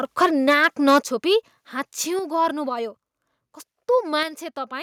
भर्खर नाक नछोपी हाँच्छ्युँ गर्नुभयो, कस्तो मान्छे तपाईँ!